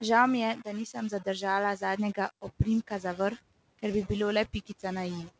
Žal mi je, da nisem zadržala zadnjega oprimka za vrh, kar bi bilo le pikica na i.